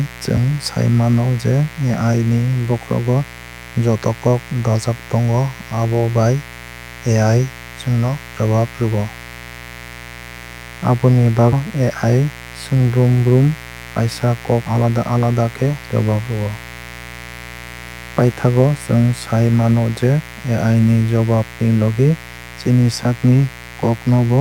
chwng sai mano je AI ni bokhorogo joto kok dajak tongo abo bai AI chwng no jawab rwio. Aboni bagwui AI swngbrum brum kaisa kok alada alada khe jawab rwio. Paithago chwng sai mano je AI ni jawab ni logi chini saak ni kok no bo